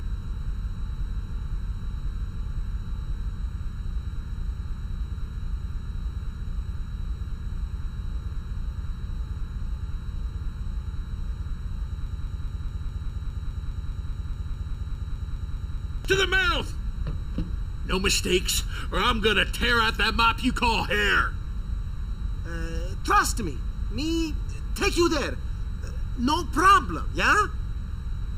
to the mouth! No mistakes, or I'm gonna tear out that mop you call hair! Uh, trust me. Me take you there. Uh, no problem, yeah?